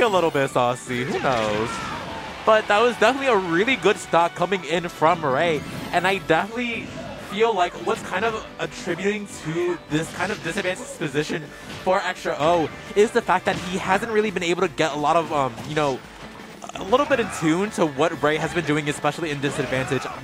a little bit saucy. Who knows? But that was definitely a really good stock coming in from Ray. And I definitely feel like what's kind of attributing to this kind of disadvantaged position for Extra O is the fact that he hasn't really been able to get a lot of, um, you know, a little bit in tune to what Ray has been doing, especially in disadvantage.